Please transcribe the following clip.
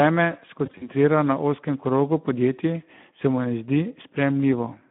breme skoncentrira na ozkem krogu podjetij, se mu ne zdi sprejemljivo.